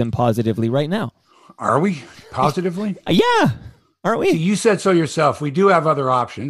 them positively right now. Are we positively? yeah aren't we? You said so yourself. We do have other options,